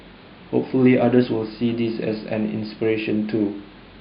hopefully others will see this as an inspiration too